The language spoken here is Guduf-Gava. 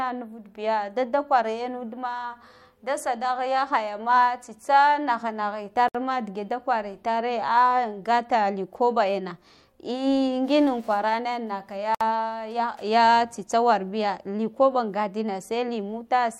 nuvud bi ya dada kwar yenudma da sadah yahayam a tsitsa naha nagha itarma dige da kwara itare ah an ngata li koɓa ena ehh ngin kwarane naka ya, gah, ya tsitsa warbiya likoɓa ngadina sai li muta,